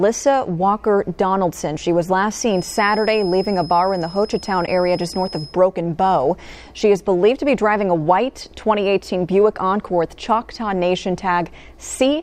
Alyssa Walker Donaldson. She was last seen Saturday leaving a bar in the Hochatown area just north of Broken Bow. She is believed to be driving a white 2018 Buick Encore with Choctaw Nation tag